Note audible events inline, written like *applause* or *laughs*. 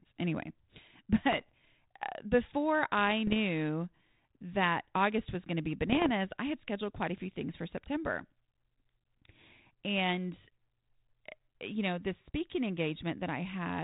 Anyway, *laughs* but uh, before I knew that August was going to be bananas, I had scheduled quite a few things for September. And you know, the speaking engagement that I had